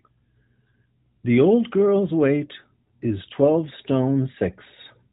The old girl's weight — is twelve stone six.